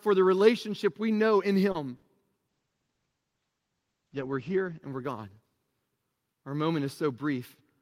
for the relationship we know in Him. Yet we're here and we're gone. Our moment is so brief,